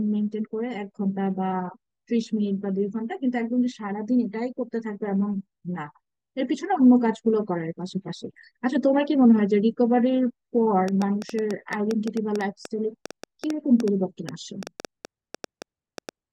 maintain করে এক ঘন্টা বা ত্রিশ মিনিট বা দুই ঘন্টা কিন্তু একদম যে সারাদিন এটাই করতে থাকবে এমন না এর পিছনে অন্য কাজগুলো করার পাশাপাশি আচ্ছা তোমার কি মনে হয় যে রিকভারির পর মানুষের আইডেন্টিটি বা লাইফস্টাইলে কিরকম পরিবর্তন আসে